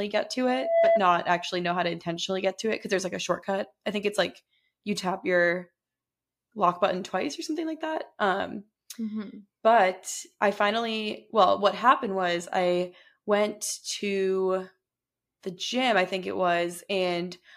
get to it, but not actually know how to intentionally get to it because there's like a shortcut. I think it's like you tap your lock button twice or something like that. Um mm-hmm. but I finally well, what happened was I went to the gym, I think it was, and